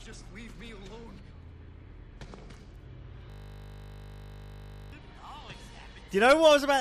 just leave me alone. You're Always Do you know what I was about